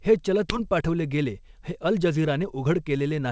हे चलतचित्र कुठून पाठवले गेले हे अल जझिराने उघड केलेले